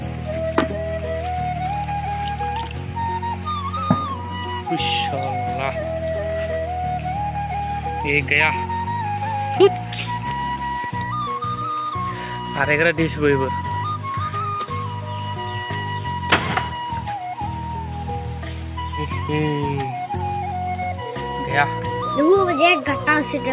माशाल्लाह ये गया आरेग्रा डिश बयबो हम्म। गया वो मुझे घटा से